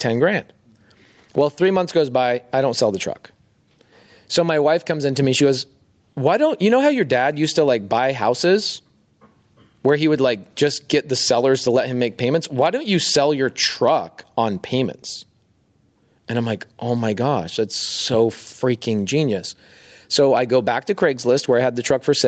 10 grand. Well, three months goes by, I don't sell the truck. So my wife comes in to me, she goes, why don't you know how your dad used to like buy houses where he would like just get the sellers to let him make payments? Why don't you sell your truck on payments? And I'm like, oh my gosh, that's so freaking genius. So I go back to Craigslist where I had the truck for sale